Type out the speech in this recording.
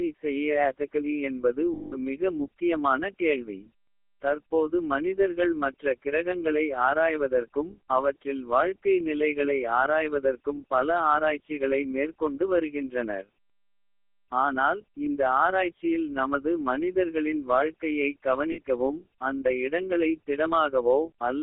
செய்ய. என்பது மிக முக்கியமான கேள்வி. தற்போது மனிதர்கள் மற்ற கிரகங்களை ஆராய்வதற்கும். அவற்றில் வாழ்க்கை நிலைகளை ஆராய்வதற்கும் பல. ஆராய்ச்சிகளை மேற்கொண்டு வருகின்றனர் ஆனால். இந்த ஆராய்ச்சியில் நமது மனிதர்களின் வாழ்க்கையை. கவனிக்கவும் அந்த இடங்களை திடமாகவோ.